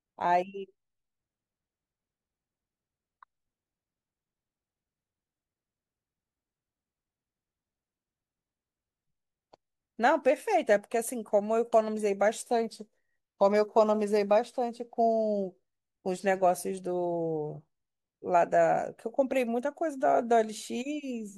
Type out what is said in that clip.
Aí, não, perfeito, é porque assim, como eu economizei bastante, como eu economizei bastante com os negócios do, lá da, que eu comprei muita coisa da, da O L x